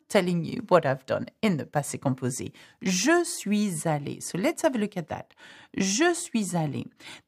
telling you what I've done in the passé composé. Je suis allé. So let's have a look at that. Je suis allé.